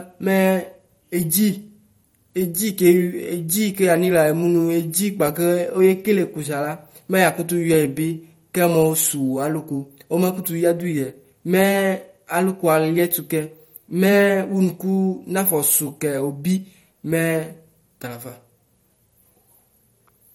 mɛ edzi keuu edzi ku yanixla ɛmu nu edzi kpa ku ayekele kusala mɛ yakutu yɔɛbi kɛnɔ suwu aluku ɔmakutu yaduyɛ mɛ aluku aliɛtu kɛ mɛ unuku nafɔsu kɛ obi mɛ talafa.